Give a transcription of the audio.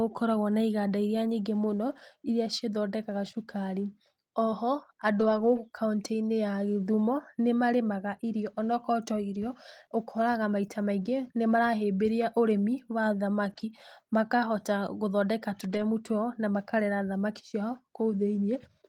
gũkoragwo na iganda iria nyingĩ mũno, iria cithondekaga cukari, oho, andũ a gũkũ kauntĩ-inĩ ya gĩthumo, nĩmarĩmaga irio, onokorwo to irio, ũkoraga maita maingĩ nĩmarahĩmbĩria ũrĩmi wa thamaki, makahota gũthondeka tũndemu twao, na makarera thamaki ciao kuũ thĩ-inĩ,